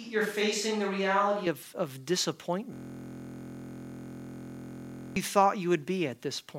you're facing the reality of, of disappointment. you thought you would be at this